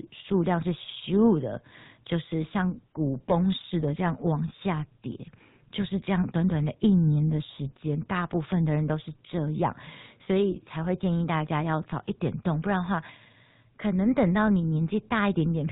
数量是咻的，就是像骨崩似的这样往下跌，就是这样短短的一年的时间，大部分的人都是这样，所以才会建议大家要早一点动，不然的话，可能等到你年纪大一点点，比